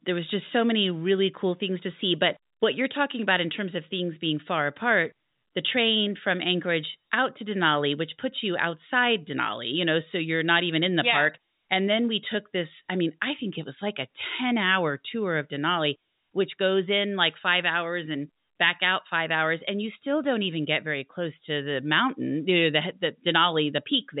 there was just so many really cool things to see. But what you're talking about in terms of things being far apart, the train from Anchorage out to Denali, which puts you outside Denali, you know, so you're not even in the yeah. park. And then we took this, I mean, I think it was like a 10 hour tour of Denali, which goes in like five hours and back out five hours. And you still don't even get very close to the mountain, you know, the, the Denali, the peak